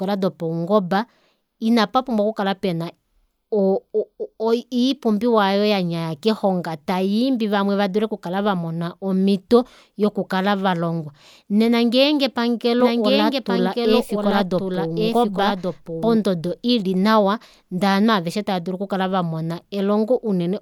dopaungoba ina papumbwa okukala pena oo- oi iipumbiwa aayo yanyaya kehonga tayiimbi vamwe vadule okukala vamona omito yokukala valongwa nena ngeenge epangelo olatula eefikola dopaungoba pododo ili nawa ndee ovanhu aveshe tava dulu oku kal avamona elongo unene